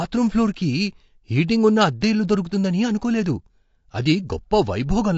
Bathroom ఫ్లోర్కి heating ఉన్న అద్దె ఇల్లు దొరుకుతుందని అనుకోలేదు. అది గొప్ప వైభోగంలా